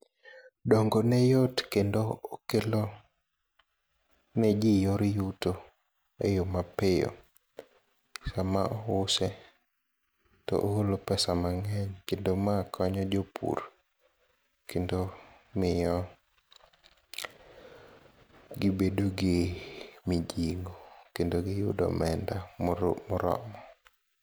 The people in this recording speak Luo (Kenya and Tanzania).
Dongone yot kendo okelo neji yor yuto eyo mapiyo, sama ouse to ogolo pesa mang'eny kendo ma konyo jopur kendo miyo gibedo gi mijingo kendo giyudo omenda moromo.